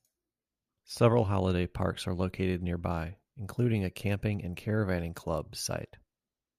Several holiday parks are located nearby including a Camping and Caravanning Club site.